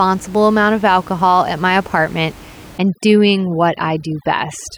amount of alcohol at my apartment and doing what I do best